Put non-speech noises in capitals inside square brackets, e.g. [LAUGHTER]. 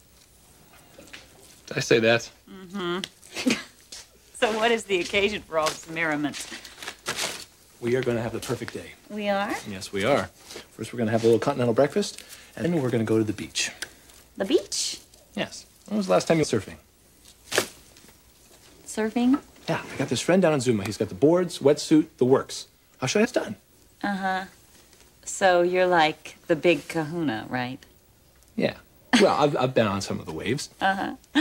I say that. Mm-hmm. [LAUGHS] so what is the occasion for all this merriment? We are going to have the perfect day. We are? Yes, we are. First, we're going to have a little continental breakfast, and then we're going to go to the beach. The beach? Yes. When was the last time you surfing? Surfing? Yeah, I got this friend down in Zuma. He's got the boards, wetsuit, the works. I'll show you it's done. Uh huh. So you're like the big kahuna, right? Yeah well, I've, I've been on some of the waves. Uh huh.